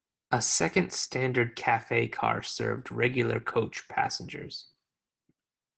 A second standard cafe car served regular coach passengers.